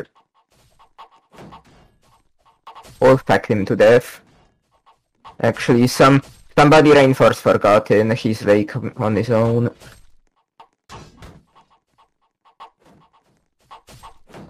All pack him to death. Actually, some somebody reinforced forgotten. He's like on his own.